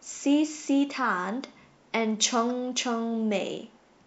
C C Tan and Chen Cheng Mei